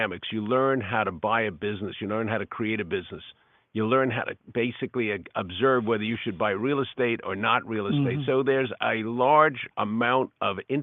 you learn how to buy a business, you learn how to create a business, you learn how to basically observe whether you should buy real estate or not real estate. Mm-hmm. So there's a large amount of